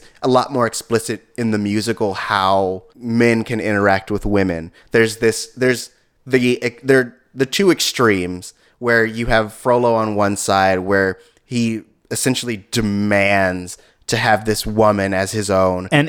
a lot more explicit in the musical how men can interact with women. There's this there's the there the two extremes where you have Frollo on one side where he essentially demands to have this woman as his own. And